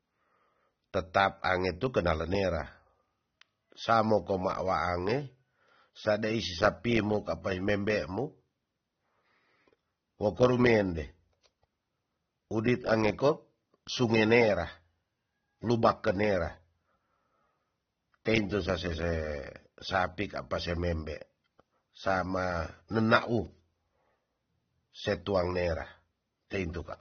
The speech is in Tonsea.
tetap ange tu keala nera sa mo ko waangenge sadai si wo ko rumende udit ange ko sunge nera luba ke nera teinto sase se sapi kapa se membe sama nenau setuang nera teintu kapa.